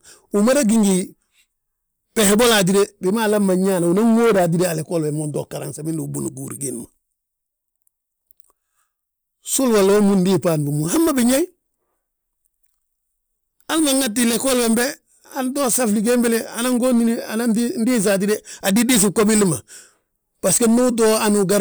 umada gí ngi bbehe bolo hatide bima alam ma nñaana unan ŋóode hatide, a leggol wembe unto garaŋ samindi ubuni gihúri giindi ma. Sulu wolla wo ndiis bâan bommu hamma, binyaayi. Hal ma nŋati leggol wembe, anto safli gembele, unan gontine, anan diisi hatide, adidiisi bgo billi ma. Basgo ndu uto hanu ugaraŋ